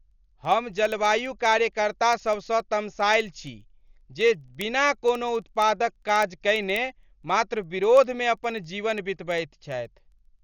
हम जलवायु कार्यकर्ता सभसँ तमसायल छी जे बिना कोनो उत्पादक काज कयने मात्र विरोधमे अपन जीवन बितबैत छथि।